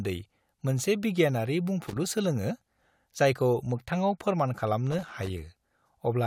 मोनसे बिगियानारि बुंफुरलु सोलोङो, जायखौ मोगथाङाव फोर्मान खालामनो हायो, अब्ला